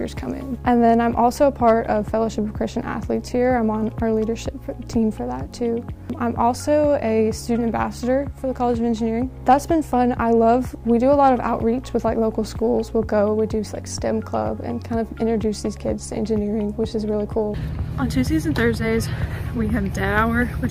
come in. And then I'm also a part of Fellowship of Christian Athletes here. I'm on our leadership team for that too. I'm also a student ambassador for the College of Engineering. That's been fun. I love, we do a lot of outreach with like local schools. We'll go, we do like STEM club and kind of introduce these kids to engineering, which is really cool on Tuesdays and Thursdays, we have dead hour, which